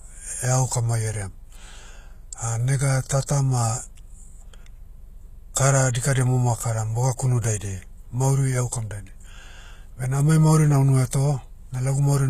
eaukamai heream. nega tata ma, kara dikadia momo akaram boga kunu daidai, mauri eaukam dainai. Bena amai mauri na unu heto, na lagu mauri